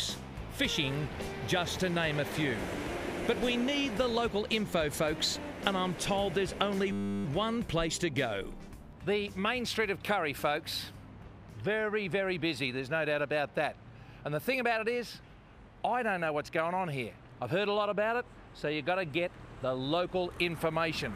fishing, just to name a few. But we need the local info, folks, and I'm told there's only one place to go. The main street of Currie, folks. Very, very busy, there's no doubt about that. And the thing about it is, I don't know what's going on here. I've heard a lot about it, so you've got to get the local information.